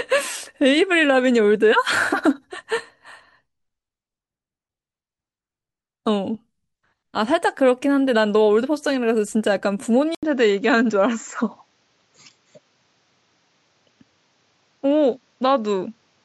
에이브릴 라빈이 올드야? 어. 아, 살짝 그렇긴 한데 난 너 올드 팝송이라 서 진짜 약간 부모님 세대 얘기하는 줄 알았어. 오, 나도.